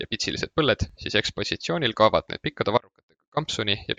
ja pitsilised põlled, siis ekspositsioonil kaovad need pikkade kampsuni ja